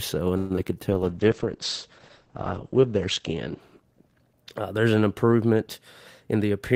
so, and they could tell a difference uh, with their skin. Uh, there's an improvement in the